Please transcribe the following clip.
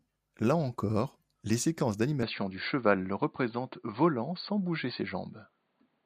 Là encore, les séquences d'animation du cheval le représentent volant sans bouger ses jambes.